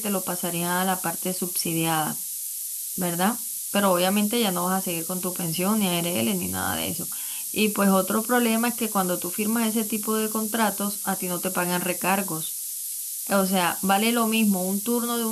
te lo pasaría a la parte subsidiada. ¿verdad? Pero obviamente ya no vas a seguir con tu pensión, ni ARL, ni nada de eso. Y pues otro problema es que cuando tú firmas ese tipo de contratos, a ti no te pagan recargos. O sea, vale lo mismo un turno de